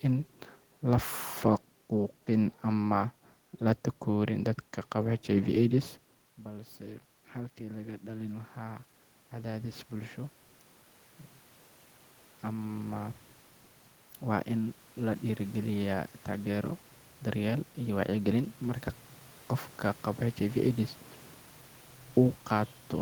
in aan la faquuqin ama la takoorin dadka qaba HIV/AIDS, balse halkii laga dhalin lahaa cadaadis bulsho, waa in la dhiirrigeliyaa taageero, daryeel, iyo wacyigelin. Marka qof qaba HIV uu qaato